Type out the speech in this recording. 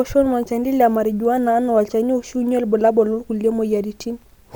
oshon olchani le marijuana ena olchani oshiunyie ilbulabul okulie moyaritin.